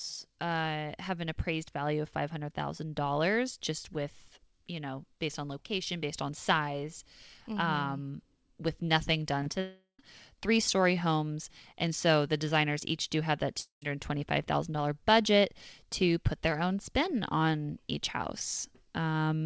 uh, have an appraised value of five hundred thousand dollars, just with you know based on location, based on size. Mm-hmm. Um, with nothing done to three story homes. And so the designers each do have that $225,000 budget to put their own spin on each house. Um,